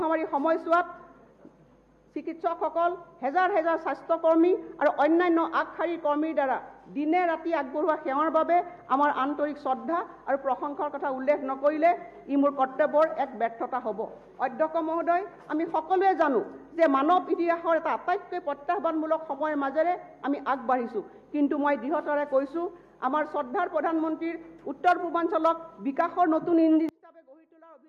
মহামাৰীৰ সময়ছোৱাত চিকিৎসকসকল হেজাৰ হেজাৰ স্বাস্থ্যকৰ্মী আৰু অন্যান্য আগশাৰীৰ কৰ্মীৰ দ্বাৰা দিনে ৰাতি আগবঢ়োৱা সেৱাৰ বাবে আমাৰ আন্তৰিক শ্ৰদ্ধা আৰু প্ৰশংসাৰ কথা উল্লেখ নকৰিলে ই মোৰ কৰ্তব্যৰ এক ব্যৰ্থতা হ'ব অধ্যক্ষ মহোদয় আমি সকলোৱে জানো যে মানৱ ইতিহাসৰ এটা আটাইতকৈ প্ৰত্যাহ্বানমূলক সময়ৰ মাজেৰে আমি আগবাঢ়িছোঁ কিন্তু মই দৃঢ়তাৰে কৈছোঁ আমাৰ শ্ৰদ্ধাৰ প্ৰধানমন্ত্ৰীৰ উত্তৰ পূৰ্বাঞ্চলক বিকাশৰ নতুন ইঞ্জিন হিচাপে গঢ়ি তোলাৰ